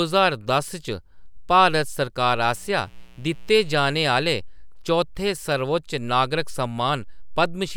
ज्हार दस च भारत सरकार आसेआ दित्ते जाने आह्‌‌‌ले चौथे सर्वोच्च नागरक सम्मान पद्मश्री